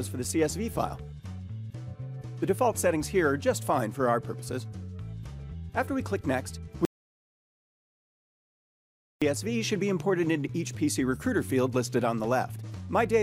for the CSV file. The default settings here are just fine for our purposes. After we click Next, we CSV should be imported into each PC Recruiter field listed on the left. My data